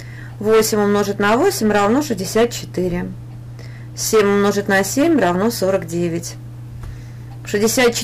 8 умножить на 8 равно 64.